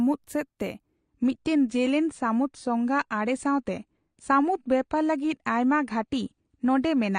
ᱥᱮᱫᱛᱮ ᱢᱤᱫᱴᱟᱝ ᱡᱮᱞᱮᱧ ᱥᱟᱹᱢᱩᱫᱽ ᱥᱚᱸᱜᱟ ᱟᱲᱮ ᱥᱟᱣᱛᱮ, ᱥᱟᱹᱢᱩᱫᱽ ᱵᱮᱯᱟᱨ ᱞᱟᱹᱜᱤᱫ ᱟᱭᱢᱟ ᱜᱷᱟᱹᱴᱤ ᱱᱚᱸᱰᱮ ᱢᱮᱱᱟᱜᱼᱟ